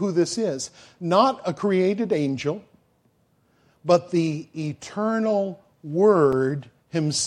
who this is. Not a created angel, but the eternal Word